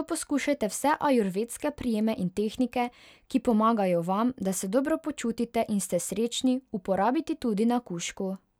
poskušajte vse ajurvedske prijeme in tehnike, ki pomagajo vam, da se dobro počutite in ste srečni, uporabiti tudi na kužku.